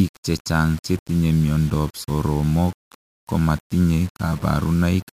chechang chetinye miondoop soromok komatinyee kabarunaik